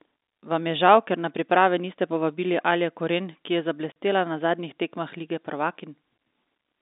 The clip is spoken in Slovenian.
Vam je žal, ker na priprave niste povabili Alje Koren, ki je zablestela na zadnjih tekmah lige prvakinj?